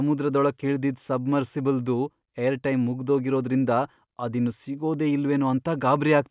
ಸಮುದ್ರದೊಳಕ್ ಇಳ್ದಿದ್ ಸಬ್ಮರ್ಸಿಬಲ್ದು ಏರ್ಟೈಮ್ ಮುಗ್ದೋಗಿರೋದ್ರಿಂದ ಅದಿನ್ನು ಸಿಗೋದೇ ಇಲ್ವೇನೋ ಅಂತ ಗಾಬ್ರಿ